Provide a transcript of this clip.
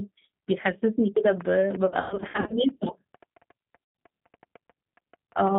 بيحسسني كده ب... ببقى متحمسة